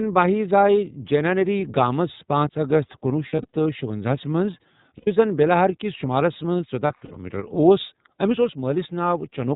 Bahai زأے January گامس پانژ اَگَست کُنوُہ شیٚتھ تہٕ شُۄنزاہس مَنٛز یُس زن بیلہارکس شمالس مَنٛزژۄداہ کلومیٹر اوس أمس اوس مألس ناو چنوک